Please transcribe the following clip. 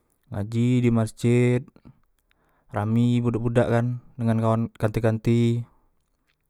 ngaji di masjed rami budak budak kan dengan kawan kanti kanti